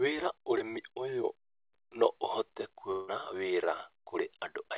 Wĩra: ũrĩmi ũyũ no ũhote kũeana wĩra kũrĩ andũ